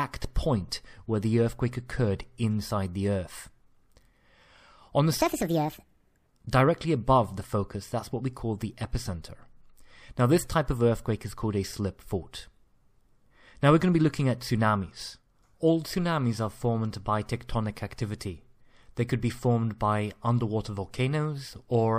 point where the earthquake occurred inside the Earth. On the surface of the Earth, directly above the focus, that's what we call the epicenter. Now this type of earthquake is called a slip fault. Now we're going to be looking at tsunamis. All tsunamis are formed by tectonic activity. They could be formed by underwater volcanoes or